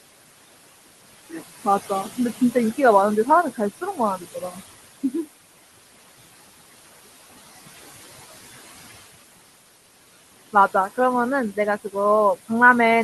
맞아 근데 진짜 인기가 많은데 사람이 갈수록 많아지더라 맞아 그러면은 내가 그거 박람회